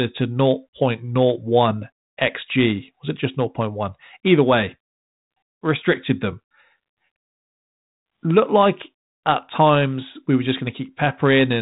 to 0.01 XG. Was it just 0.1? Either way, restricted them. Looked like at times we were just going to keep peppering